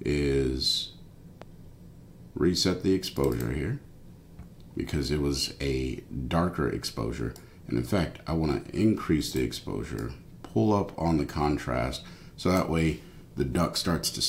is reset the exposure here because it was a darker exposure. And in fact, I want to increase the exposure, pull up on the contrast, so that way the duck starts to